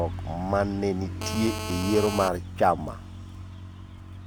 ma ne nitie e yiero mar chama.